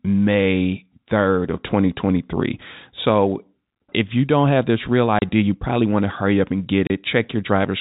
May 3rd of 2023. So if you don't have this real ID, you probably want to hurry up and get it. Check your driver's